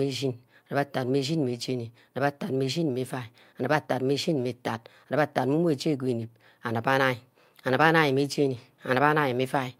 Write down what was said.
mmeh shin, anip attat mmeh shin meh jeni, anip attat mmeh shin meh iuai, anip attat mmeh shin meh itat, anip attat mmeh umugo jeni meh jeni, anip anine, anip anine mmeh jeni, anip anine mmeh iuai,